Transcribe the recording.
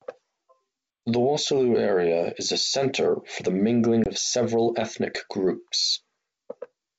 The Wassoulou area is a center for the mingling of several ethnic groups.